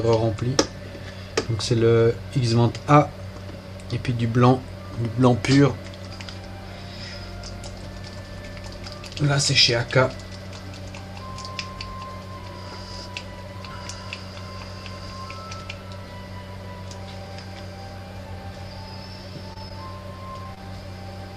est re-rempli. Donc c'est le X20 A et puis du blanc, du blanc pur. Là c'est chez AK.